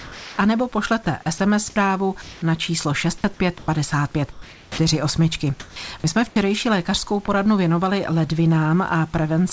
anebo pošlete SMS zprávu na číslo 605 55 48. My jsme včerejší lékařskou poradnu věnovali ledvinám a prevenci